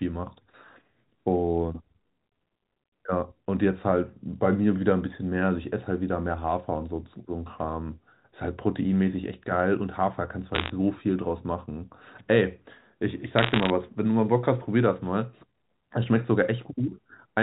viel macht. und ja, und jetzt halt bei mir wieder ein bisschen mehr. Also ich esse halt wieder mehr Hafer und so, so so ein Kram. Ist halt proteinmäßig echt geil und Hafer kannst du halt so viel draus machen. Ey, ich, ich sag dir mal was, wenn du mal Bock hast, probier das mal. Es schmeckt sogar echt gut.